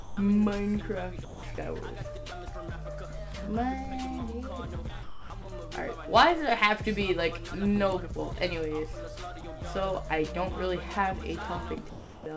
Minecraft Skywars. Alright, why does it have to be like notable? Anyways, so I don't really have a topic to about,